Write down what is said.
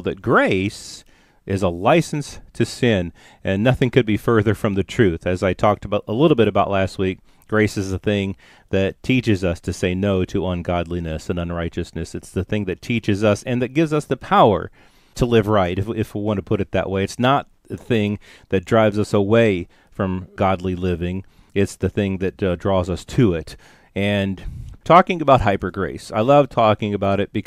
that grace is a license to sin, and nothing could be further from the truth. As I talked about a little bit about last week, grace is the thing that teaches us to say no to ungodliness and unrighteousness. It's the thing that teaches us and that gives us the power to live right, if, if we want to put it that way. It's not the thing that drives us away from godly living. It's the thing that uh, draws us to it. And talking about hyper grace, I love talking about it